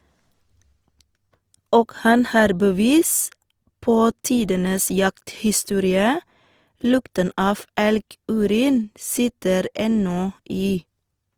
Og han har bevis på tidenes jakthistorie - lukten av elgurin sitter ennå i.